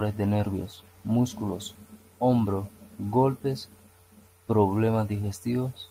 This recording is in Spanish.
de nervios, músculos, hombro, golpes, problemas digestivos,